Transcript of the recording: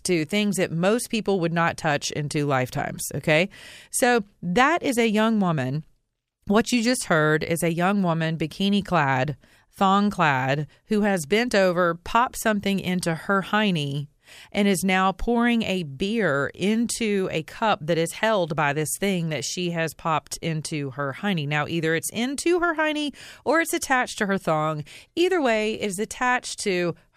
to things that most people would not touch in two lifetimes, okay? So that is a young woman. What you just heard is a young woman, bikini clad, thong clad, who has bent over, popped something into her hiney and is now pouring a beer into a cup that is held by this thing that she has popped into her hiney. Now, either it's into her hiney or it's attached to her thong. Either way, it is attached to